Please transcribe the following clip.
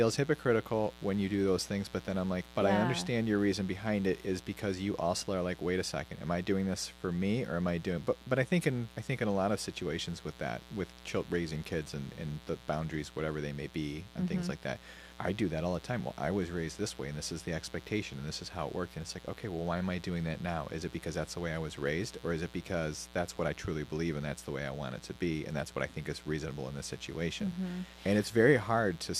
feels hypocritical when when you do those things. But then I'm like, but yeah. I understand your reason behind it is because you also are like, wait a second, am I doing this for me or am I doing? But but I think in I think in a lot of situations with that, with child raising kids and and the boundaries, whatever they may be, and mm-hmm. things like that, I do that all the time. Well, I was raised this way, and this is the expectation, and this is how it worked. And it's like, okay, well, why am I doing that now? Is it because that's the way I was raised, or is it because that's what I truly believe and that's the way I want it to be, and that's what I think is reasonable in this situation? Mm-hmm. And it's very hard to